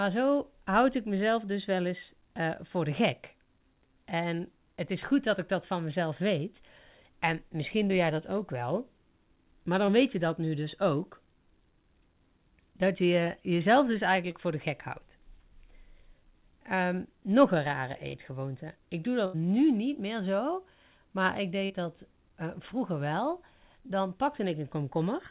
Maar zo houd ik mezelf dus wel eens eh, voor de gek. En het is goed dat ik dat van mezelf weet. En misschien doe jij dat ook wel. Maar dan weet je dat nu dus ook. Dat je jezelf dus eigenlijk voor de gek houdt. Ehm, nog een rare eetgewoonte. Ik doe dat nu niet meer zo, maar ik deed dat eh, vroeger wel. Dan pakte ik een komkommer,